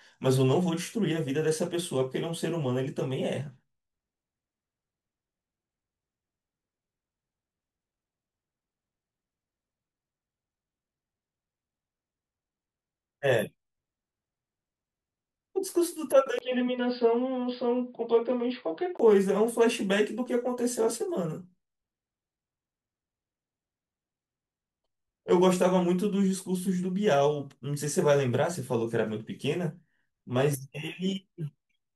mas eu não vou destruir a vida dessa pessoa, porque ele é um ser humano, ele também erra. É. O discurso do Tadeu de eliminação são completamente qualquer coisa, é um flashback do que aconteceu a semana. Eu gostava muito dos discursos do Bial, não sei se você vai lembrar, você falou que era muito pequena, mas ele.